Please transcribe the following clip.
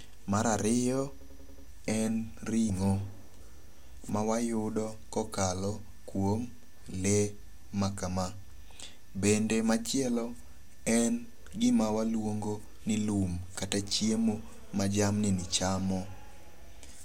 Mar ariyo, en ring'o. Ma wayudo kokalo kuom le makama. Bende machielo en gima waluongo ni lum kata chiemo ma jamni ni chamo.